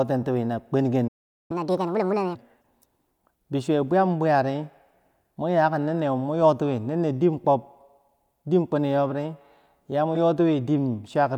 biyotenti na kwanum na duyagen wulom wulomeh, bisuwe bwem bwem ri mun yah ki nennen yamun yoti wi nenne dim kwab, yamun yotiwi dim chak